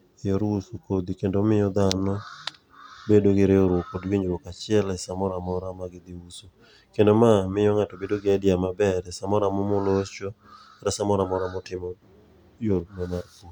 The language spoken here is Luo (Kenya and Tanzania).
e yor uso kodhi kendo omiyo dhano bedo gi riwruok kod winjruok achiel e sa mora mora ma gidhi uso. Kendo ma miyo ng'ato bedo gi idea maber e samora mora molocho kata sa mora mora motiyo gi yo